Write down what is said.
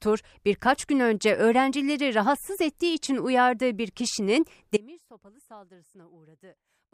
Tur birkaç gün önce öğrencileri rahatsız ettiği için uyardığı bir kişinin